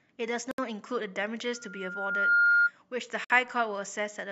it does not include the damages to be awarded which the High Court will assess at a